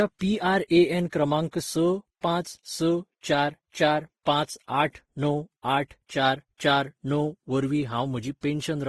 PRAN क्रमांक स पांच स चार चार पांच आठ णव आठ चार चार णव वरवीं हांव म्हजी पेन्शन